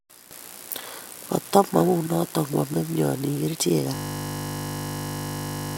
Koto maunoton kuome mionik kerchek